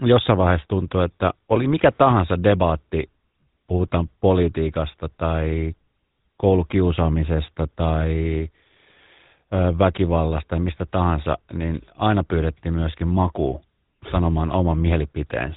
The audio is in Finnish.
Jossain vaiheessa tuntuu, että oli mikä tahansa debaatti, puhutaan politiikasta tai koulukiusaamisesta tai väkivallasta tai mistä tahansa, niin aina pyydettiin myöskin maku sanomaan oman mielipiteensä.